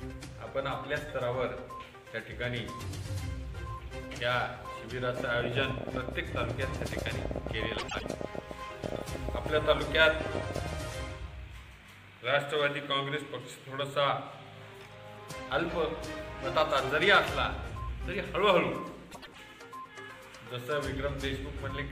आपण आपल्या स्तरावर त्या ठिकाणी या शिबिराचं आयोजन प्रत्येक तालुक्यात त्या ठिकाणी केलेलं आहे आपल्या तालुक्यात राष्ट्रवादी काँग्रेस पक्ष थोडासा अल्प प्रताप जरी असला तरी हळूहळू जसं विक्रम देशमुख म्हणले